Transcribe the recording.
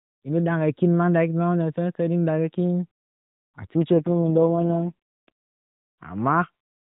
i ndɨ dangəkin ma sən sərin nda gəkin mandakina monə ma sən sərin ndagəkin achuchekin mɨndəunəngən amma